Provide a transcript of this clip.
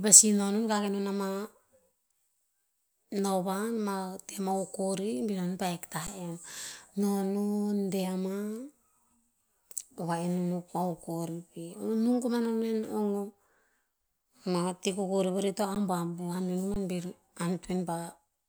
pasi noh non, kakeh non ama novan, mah te ama kokori bi non hek tah en. No non deh ama, po va'en non o kua kokori pih. Nung koman anon nen ong, o mah te kokori vere ta abuabuh noman bir antoen ba